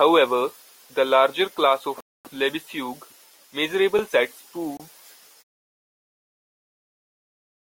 However, the larger class of Lebesgue measurable sets proves more useful in practice.